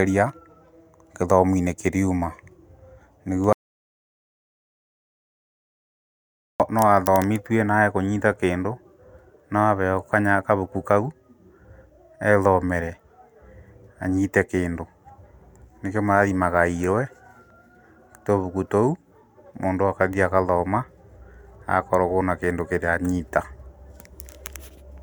makĩria githomo-inĩ kĩriouma, nĩguo no athomithio naage kũnyiita kĩndũ no aheo kabuku kau eethomere anyiite kĩndũ, nĩkĩo marathi magaĩirwe tũbuku tũu mũndũ akathi akathoma agakoragwo na kĩndũ kĩrĩa anyiita.